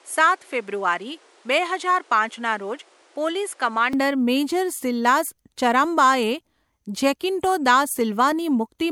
સાત ફેબ્રુઆરી, બે હજાર પાંચના રોજ, પોલીસ કમાન્ડર મેજર સિલ્લાસ ચરામ્બાએ જેકિન્ટો દા સિલ્વાની મુક્તિ